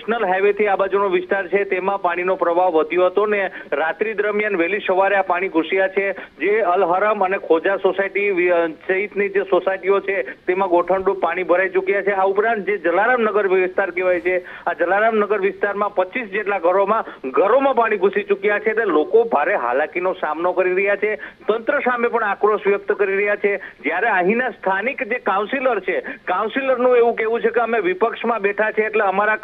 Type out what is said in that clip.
national હાઈવેથી આ બાજુનો વિસ્તાર છે તેમાં પાણીનો પ્રવાહ વધ્યો હતો ને રાત્રિ દરમિયાન દરમિયાન વહેલી સવારે આ પાણી ઘૂસ્યા છે જે અલહરમ અને ખોજા સોસાયટી સહિતની જે સોસાયટીઓ છે તેમાં ગોઠણડૂબ પાણી ભરાઈ ચૂક્યા છે આ ઉપરાંત જે જલારામ નગર વિસ્તાર કહેવાય છે આ જલારામ નગર વિસ્તારમાં પચીસ જેટલા ઘરોમાં ઘરોમાં પાણી ઘૂસી ચૂક્યા છે એટલે લોકો ભારે હાલાકીનો સામનો કરી રહ્યા છે તંત્ર સામે પણ આક્રોશ વ્યક્ત કરી રહ્યા છે જ્યારે અહીંના સ્થાનિક જે કાઉન્સિલર છે કાઉન્સિલરનું એવું કેવું છે કે અમે વિપક્ષમાં બેઠા છે એટલે અમારા